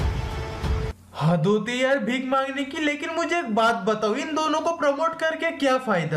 हद यार भीख मांगने की लेकिन मुझे एक बात बताओ इन दोनों को प्रमोट करके क्या फायदा